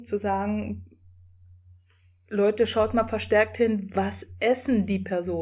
zu sagen, Leute, schaut mal verstärkt hin, was essen die Personen